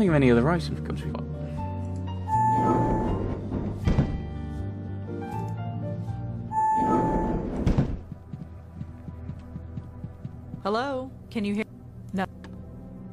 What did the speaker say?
think of any other items we've got. Can you hear? No.